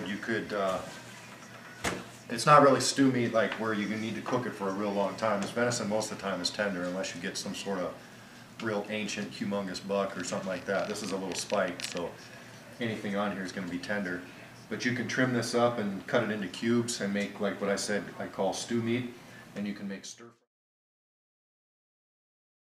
you could, uh, it's not really stew meat like where you need to cook it for a real long time. This venison most of the time is tender unless you get some sort of real ancient humongous buck or something like that. This is a little spike, so anything on here is going to be tender. But you can trim this up and cut it into cubes and make like what I said I call stew meat. And you can make stir fry out of it or you can make chili.